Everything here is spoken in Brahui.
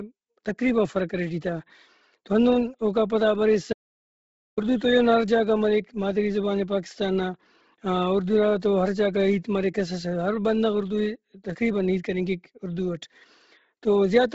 تقریباً فرق ارے ٹی تا ۔تو ہندن اوکا پدا بریسہ اُردو تو ایہن ہر جاگہ غا مریک مادری زبانے پاکستان نا اردو نا تو ہر جاگہ غا ہیت مریک کسس ہر بندغ اردو ئے تقریباً ہیت کننگ کیک اُردو اٹ تو زیاتر